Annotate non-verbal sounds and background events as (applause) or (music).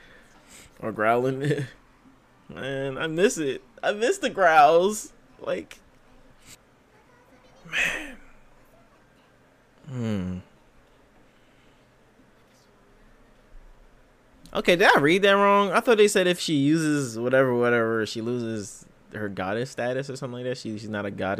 or growling. (laughs) man, I miss it. I miss the growls. Like, man. Hmm. Okay, did I read that wrong? I thought they said if she uses whatever, whatever, she loses her goddess status or something like that. She, she's not a goddess